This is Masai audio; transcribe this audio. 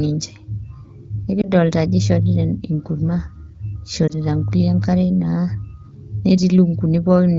enche ,nikidolita ajo eishorita enkurma neishorita irkulie enkare netii lukunkuni pookin